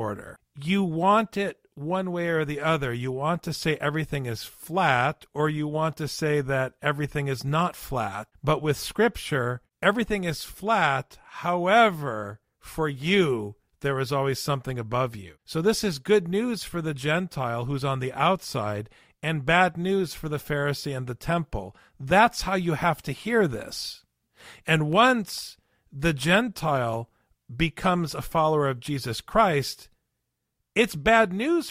order. You want it one way or the other. You want to say everything is flat, or you want to say that everything is not flat. But with Scripture, everything is flat. However, for you, there is always something above you. So this is good news for the Gentile who's on the outside and bad news for the Pharisee and the temple. That's how you have to hear this. And once the Gentile becomes a follower of Jesus Christ, it's bad news